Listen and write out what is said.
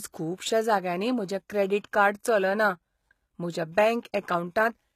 खुबश्या जाग्यांनी म्हजें क्रॅडिट कार्ड चलना. म्हज्या बँक अकावंटांत